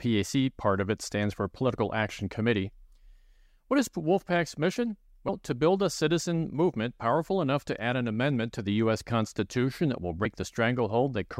PAC part of it stands for Political Action Committee. What is Wolf-PAC's mission? Well, to build a citizen movement powerful enough to add an amendment to the U.S. Constitution that will break the stranglehold that